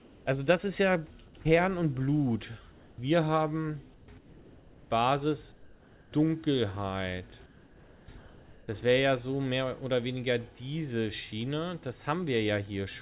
Also das ist ja Kern und Blut. Wir haben Basis Dunkelheit. Das wäre ja so mehr oder weniger diese Schiene. Das haben wir ja hier